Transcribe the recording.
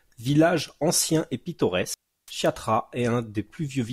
Village ancien et pittoresque, Chiatra est un des plus vieux